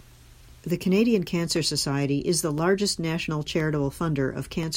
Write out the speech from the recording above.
The Canadian Cancer Society is the largest national charitable funder of cancer